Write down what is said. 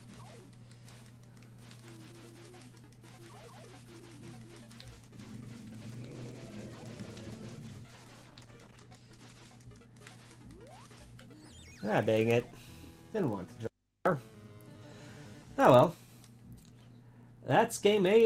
Ah, dang it. Didn't want to there. Oh well. That's game A